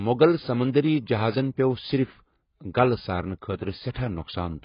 مۄغل سمندٔری جہازن پیٛوٚو صرف غلہٕ سارنہٕ خٲطرٕ سٮ۪ٹھاہ نۄقصان